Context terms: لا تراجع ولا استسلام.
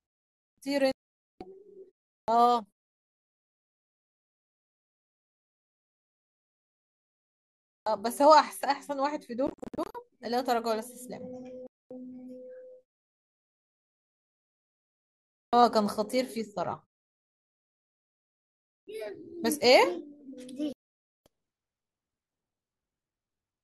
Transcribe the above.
طير اه آه، بس هو احسن احسن واحد في دول كلهم لا تراجع ولا استسلام اه كان خطير فيه الصراحة بس ايه